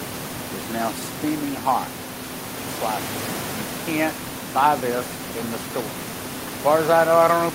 is now steaming hot in slices. You can't buy this in the store. As far as I know, I don't know a